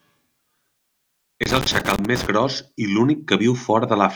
És el xacal més gros i l'únic que viu fora de